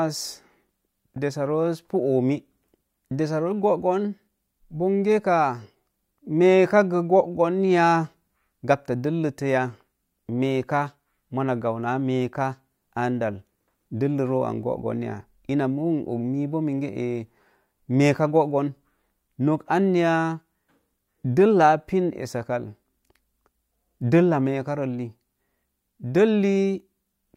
as, dessa roos pu o̱omi, dessa roos, gogoon boonge ka̱a̱ mēe ka gə gogoon ya? Gabta dellət tə ya? Me̱e̱ka, mona gau na̱ā meē ka, andal dellə roo an gogoon ya? Ama n oga miboo minge āa̱ mēēka gogoōn. Nok anya dellāā pin essak al, della mēēka rəlli delli,